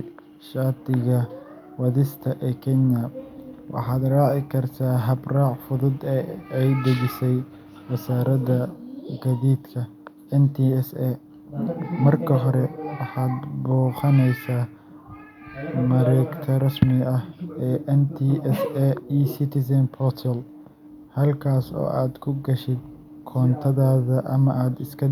shatiga wadista ee kenya, waxad racii karta hab rac fudud ee ay udajisay wasarada gadidka ntsa marka hore waxad boganeysa marogta rasmiga ah ee ntsa e- citizen portal halkas oo aad kugashit koontada ama aad